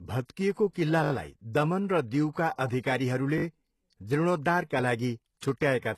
भत्किएको किल्लालाई दमन र दिऊका अधिकारीहरूले जीर्णोद्धारका लागि छुट्याएका